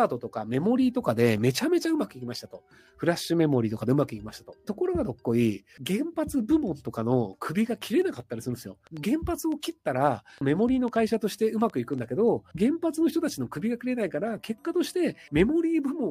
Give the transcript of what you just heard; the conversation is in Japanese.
ードとかメモリーとかでめちゃめちゃうまくいきましたと。フラッシュメモリーとかでうまくいきましたと。ところがどっこい、原発部門とかの首が切れなかったりするんですよ。原発を切ったら、メモリーの会社としてうまくいくんだけど、原発の人たちの首が切れないから、結果としてメモリー部門